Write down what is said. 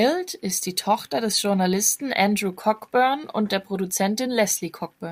ist die Tochter des Journalisten Andrew Cockburn und der Produzentin Leslie Cockburn.